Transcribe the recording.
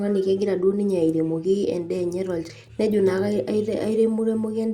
tungani kekira duo ninye airemoki endaa enye tolchamba nejo naake aireremoki